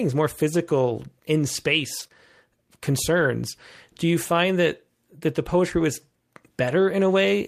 things, more physical in space concerns, do you find that that the poetry was better in a way